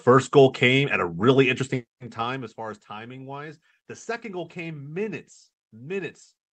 first goal came at a really interesting time as far as timing wise. The second goal came minutes minutes